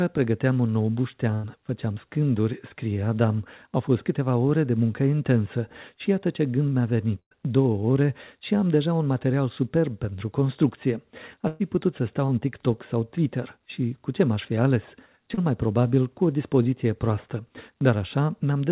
pregăteam un nou buștean, făceam scânduri, scrie Adam. Au fost câteva ore de muncă intensă și iată ce gând mi-a venit. Două ore și am deja un material superb pentru construcție. Aș fi putut să stau în TikTok sau Twitter și cu ce m-aș fi ales? cel mai probabil cu o dispoziție proastă. Dar așa mi-am